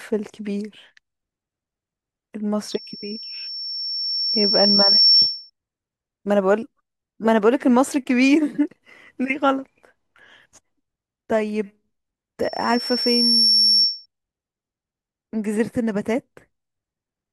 الكبير المصري الكبير يبقى الملك ما انا بقول ما انا بقولك المصري الكبير ليه غلط طيب عارفة فين جزيرة النباتات